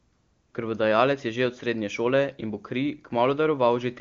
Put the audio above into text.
Krvodajalec je že od srednje šole in bo kri kmalu daroval že